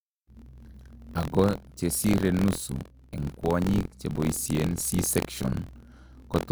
Ako chesire nusu eng' kwonyik cheboisien c section kotot